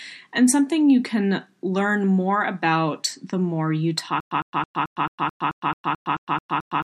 and something you can learn more about the more you talk definite